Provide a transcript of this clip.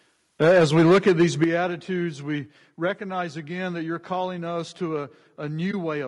As we look at these Beatitudes, we recognize again that you're calling us to a, a new way